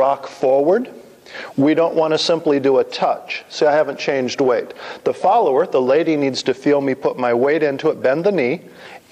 rock forward. We don't want to simply do a touch. See, I haven't changed weight. The follower, the lady, needs to feel me put my weight into it, bend the knee,